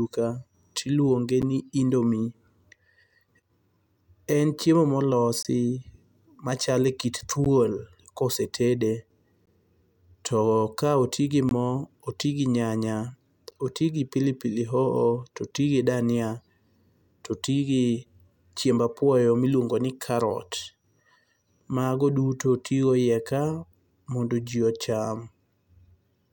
duka tiluonge ni indomie. En chiemo molosi machalo e kit thuol kosetede. To ka oti gi mo, oti gi nyanya, oti gi pilipili hoho to oti gi dhania to oti gi chiemb apuoyo miluongo ni karot. Mago tudo oti go iye ka mondo ji ocham.